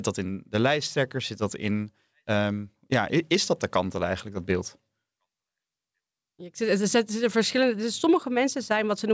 dat in de lijsttrekkers? Zit dat in. Ehm, ja, is dat te kantelen eigenlijk, dat beeld? er zitten verschillende. Dus sommige mensen zijn wat ze